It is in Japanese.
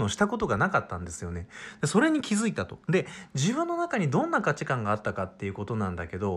のをしたことがなかったんですよね。でそれに気づいたと。で、自分の中にどんな価値観があったかっていうことなんだけど、